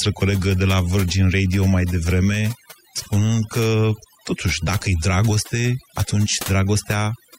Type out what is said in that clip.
colegă de la Virgin Radio mai devreme, spunând că, totuși, dacă e dragoste, atunci dragostea